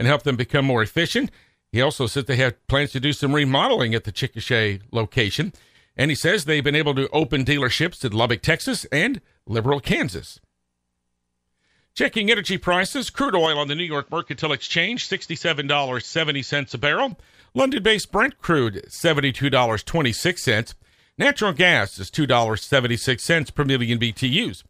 and helped them become more efficient. He also says they have plans to do some remodeling at the Chickasha location. And he says they've been able to open dealerships in Lubbock, Texas and Liberal, Kansas. Checking energy prices, crude oil on the New York Mercantile Exchange, $67.70 a barrel. London based Brent crude, $72.26. Natural gas is $2.76 per million BTUs.